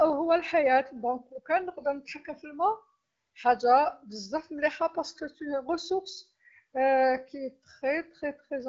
هو الحياة، إذا لوكان نقدر نتحكم في الما حاجه بزاف مليحه على خاطرش هي مصدر لبزاف بزاف بزاف